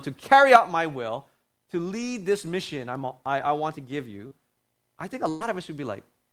to carry out my will, to lead this mission I'm, I, I want to give you, I think a lot of us would be like,